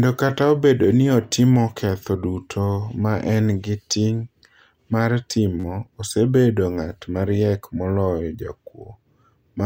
kata obedo ni otimo ketho duto ma en gi ting' mar timo, osebedo ng'at mariek moloyo jakuo